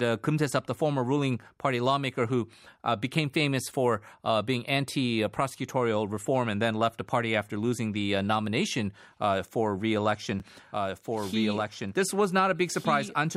uh, Kim Tae-sup, the former ruling party lawmaker who uh, became famous for uh, being anti-prosecutorial reform and then left the party after losing the uh, nomination uh, for re-election. He this was not a big surprise. An